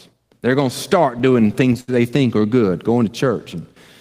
They're going to start doing things that they think are good, going to church and